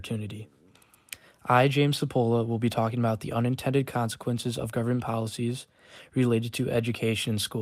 opportunity. I, James Cipolla, will be talking about the unintended consequences of government policies related to education and